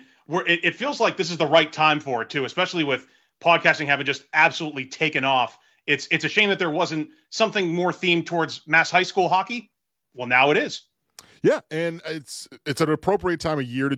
we're. It, it feels like this is the right time for it too, especially with podcasting having just absolutely taken off. It's it's a shame that there wasn't something more themed towards mass high school hockey. Well, now it is. Yeah, and it's it's an appropriate time of year to